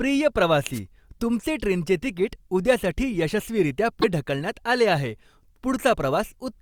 प्रिय प्रवासी, तुमचे ट्रेनचे तिकीट उद्यासाठी यशस्वीरित्या ढकलण्यात आले आहे. पुढचा प्रवास उत्तम